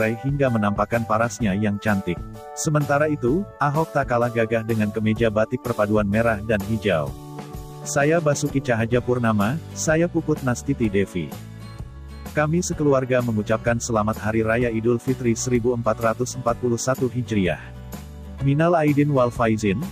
hingga menampakkan parasnya yang cantik. Sementara itu, Ahok tak kalah gagah dengan kemeja batik perpaduan merah dan hijau. Saya Basuki Cahaja Purnama, saya Puput Nastiti Devi. Kami sekeluarga mengucapkan selamat Hari Raya Idul Fitri 1441 Hijriah. Minal Aidin wal Faizin,